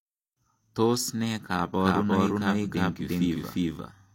Tos nee koborunoikab Dengue fever?